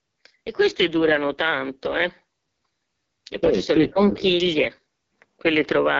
E queste durano tanto, eh. E poi eh, ci sono sì, le conchiglie, quelle trovate